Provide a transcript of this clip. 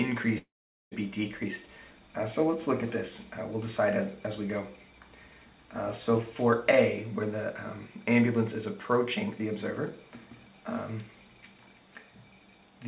increased be decreased. Uh, so let's look at this. Uh, we'll decide as, as we go. Uh, so for A, where the um, ambulance is approaching the observer, um,